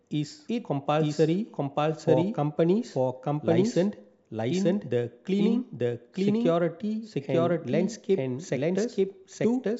it is compulsory for companies licensed in the cleaning security and landscape sectors